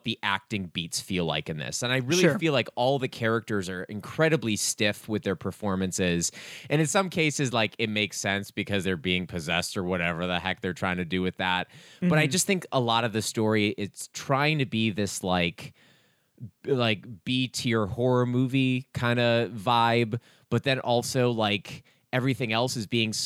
the acting beats feel like in this. And I really sure. feel like all the characters are incredibly stiff with their performances. And in some cases like it makes sense because they're being possessed or whatever the heck they're trying to do with that. Mm-hmm. But I mm-hmm. just think a lot of the story it's trying to be this like like B tier horror movie kind of vibe, but then also like everything else is being